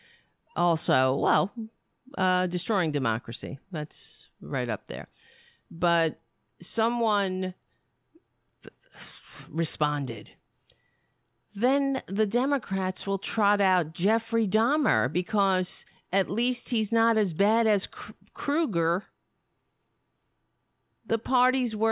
also, well, uh, destroying democracy. That's right up there. But someone responded. Then the Democrats will trot out Jeffrey Dahmer because at least he's not as bad as Krueger the parties